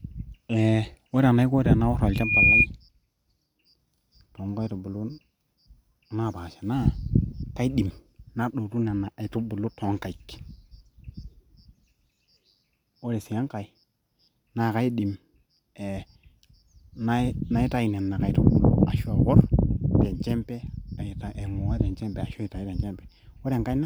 ee ore enaiko tenaworr olchamba lai toonkaitubulu napaasha naa kaidim nadotu nena aitubulu toonkaik ore sii enkay naa kaidim naitai nena kaitubulu ashu aworr tenchembe aing'oa tenchembe ashu aitayu tenchembe ore enkay